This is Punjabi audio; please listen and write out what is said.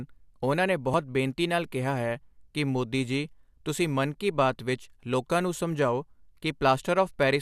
ਉਨ੍ਹਾਂ ਨੇ ਬਹੁਤ ਬੇਨਤੀ ਨਾਲ ਕਿਹਾ ਹੈ ਕਿ ਮੋਦੀ ਜੀ, ਤੁਸੀਂ ਮਨ ਕੀ ਬਾਤ ਵਿੱਚ ਲੋਕਾਂ ਨੂੰ ਸਮਝਾਓ ਕਿ ਪਲਾਸਟਰ ਔਫ ਪੈਰਿਸ